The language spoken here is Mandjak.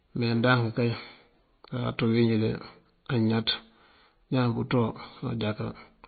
Me ndank kay ţí bíwínjí de añaţ ñaan pënţuwa ajaka